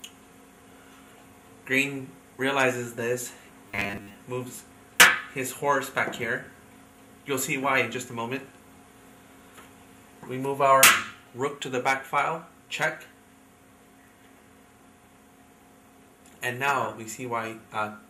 Green realizes this and moves his horse back here You'll see why in just a moment. We move our rook to the back file, check. And now we see why uh,